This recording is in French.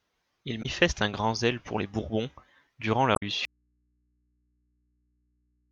Il manifeste un grand zèle pour les Bourbons durant la Révolution